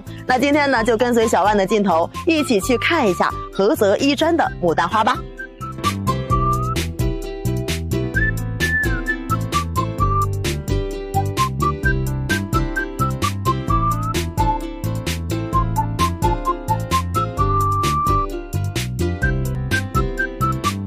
那今天呢，就跟随小万的镜头，一起去看一下菏泽一专的牡丹花吧。